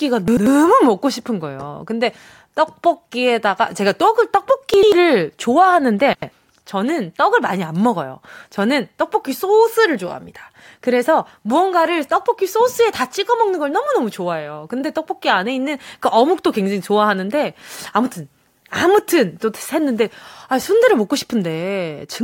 너무 먹고 싶은 거예요. 근데 떡볶이에다가 제가 떡을 떡볶이를 좋아하는데 저는 떡을 많이 안 먹어요. 저는 떡볶이 소스를 좋아합니다. 그래서 무언가를 떡볶이 소스에 다 찍어 먹는 걸 너무너무 좋아해요. 근데 떡볶이 안에 있는 그 어묵도 굉장히 좋아하는데 아무튼 아무튼 또 샜는데 아 순대를 먹고 싶은데